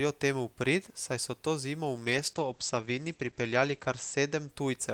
temu v prid, saj so to zimo v mesto ob Savinji pripeljali kar sedem tujcev.